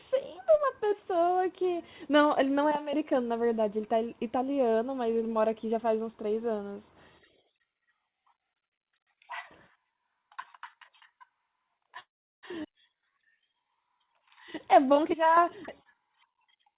uma pessoa que. Não, ele não é americano, na verdade. Ele tá italiano, mas ele mora aqui já faz uns três anos. É bom que já